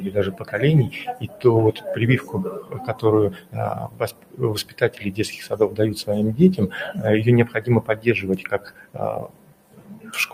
быть, даже поколений. И то вот прививку, которую э, воспитатели детских садов дают своим детям, э, ее необходимо поддерживать как в